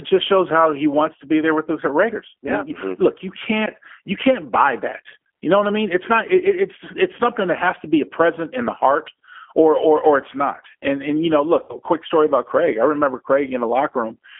just shows how he wants to be there with the Raiders. Yeah. mm-hmm. Look, you can't you can't buy that. You know what I mean? It's not. It, it's it's something that has to be a present in the heart or or or it's not. And and you know, look, quick story about Craig. I remember Craig in the locker room.